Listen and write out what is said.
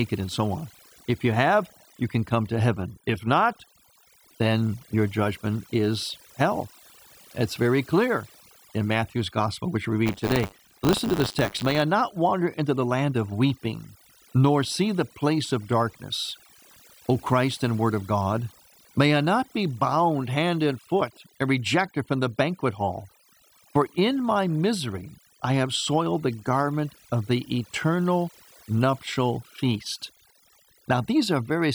naked, and so on? If you have, you can come to heaven. If not, then your judgment is hell. It's very clear in Matthew's gospel, which we read today. Listen to this text May I not wander into the land of weeping, nor see the place of darkness. O Christ and Word of God, may I not be bound hand and foot and rejected from the banquet hall. For in my misery I have soiled the garment of the eternal nuptial feast. Now, these are very